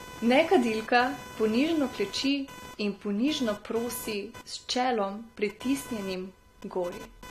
Nekadilka ponižno kleči in ponižno prosi, s čelom, pritisnjenim h gori.